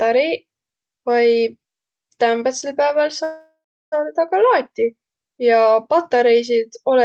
patareiq vai täämbädsel pääväl saa tedä ka laatiq ja patareisid